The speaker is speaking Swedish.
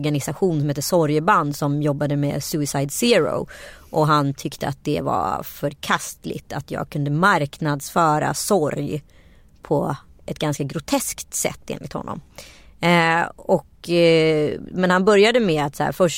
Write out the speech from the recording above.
organisation som heter Sorgeband som jobbade med Suicide Zero och han tyckte att det var förkastligt att jag kunde marknadsföra sorg på ett ganska groteskt sätt enligt honom. Eh, och, eh, men han började med att så här, först